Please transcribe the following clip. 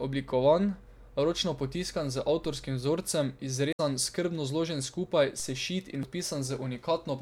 oblikovan, ročno potiskan z avtorskim vzorcem, izrezan, skrbno zložen skupaj, sešit in podpisan z unikatno